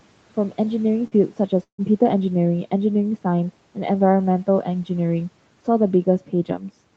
from engineering fields such as computer engineering engineering science and environmental engineering saw the biggest pay jumps